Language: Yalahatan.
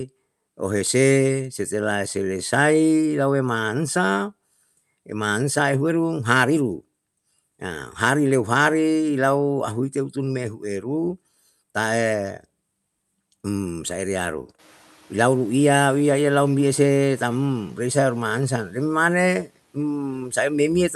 ohese setelah selesai lawe mahansa, mahasan u herun herun hariru hari leu hari lau ahute utun mehueru tae um sariyaru yau uriya iya iya laum yese tam risa rumansa rim mane um saim